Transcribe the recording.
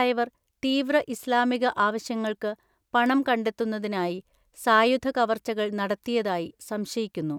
തീവ്ര ഇസ്ലാമിക ആവശ്യങ്ങൾക്ക് പണം കണ്ടെത്തുന്നതിനായി, സായുധ കവർച്ചകൾ നടത്തിയതായി സംശയിക്കുന്നു.